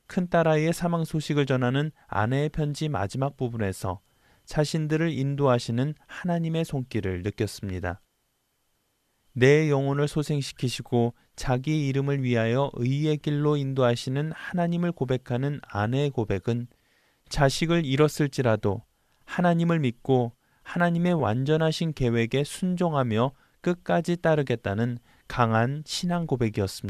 큰 딸아이의 사망 소식을 전하는 아내의 편지 마지막 부분에서 자신들을 인도하시는 하나님의 손길을 느꼈습니다. 내 영혼을 소생시키시고 자기 이름을 위하여 의의 길로 인도하시는 하나님을 고백하는 아내의 고백은 자식을 잃었을지라도 하나님을 믿고 하나님의 완전하신 계획에 순종하며 끝까지 따르겠다는 강한 신앙 고백이었습니다.